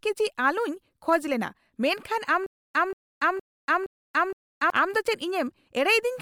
ᱠᱮᱡᱤ ᱟᱹᱞᱩᱧ ᱠᱷᱚᱡ ᱞᱮᱱᱟ ᱢᱮᱱᱠᱷᱟᱱ ᱟᱢ ! ᱟᱢ ᱫᱚ ᱪᱮᱫ ᱤᱧᱮᱢ ᱮᱲᱮᱭᱤᱫᱤᱧ